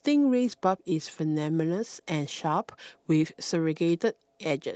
stingray's barb is venomous and sharp with serragated edges